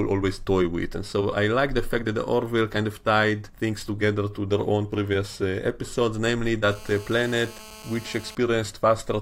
always toy with. And so I like the fact that the Orville kind of tied things together to their own previous uh, episodes, namely that uh, planet which experienced faster